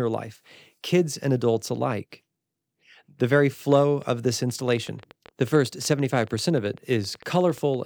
life, kids and adults alike. The very flow of this installation, the first 75% of it, is colorful